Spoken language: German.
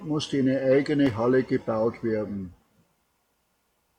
musste eine eigene Halle gebaut werden.